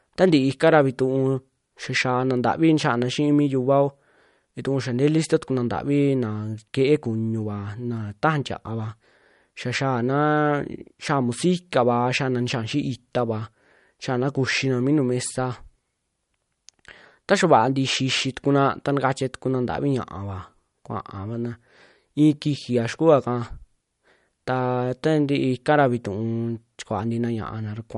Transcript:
Tantii ikara vituu xia xiaana ntavi nixiaana xii mi yiuvao, vituu xaa ntee listo tuku na ntavi na kee kuñuva, naa taja tia'ava xia xiaana, xiaa musicava, xiaa na nixiaa xii itaava, xiaana kuxina mi nuu mesa, ta xaa vaa ntii xixitukuna ta ntikatia tuku naa ntavi ña'ava kuavana i'i kijiva yikuua kaa taa, tantii ikara vituu chikuaa ntiina ña'a ra